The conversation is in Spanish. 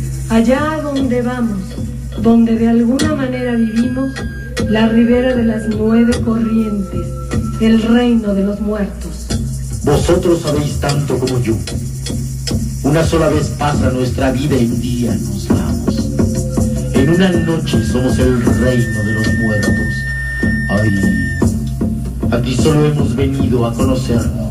allá a donde vamos, donde de alguna manera vivimos, la ribera de las nueve corrientes, el reino de los muertos. Vosotros sabéis tanto como yo. Una sola vez pasa nuestra vida y en un día nos vamos. En una noche somos el reino de los muertos. Ay, aquí solo hemos venido a conocernos